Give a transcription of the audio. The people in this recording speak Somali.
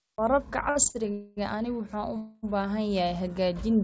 Waraabka casriga ahi wuxuu u baahan yahay hagaajin